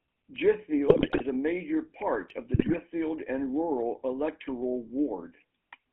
Driffield is a major part of the Driffield and Rural electoral ward.